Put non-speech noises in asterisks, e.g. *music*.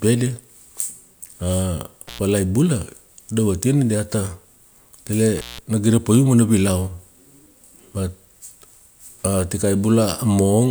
pede, *hesitation* palai bula, dovotina diata, tele, na gire pa u mana vilau. But a tikai bula a mong.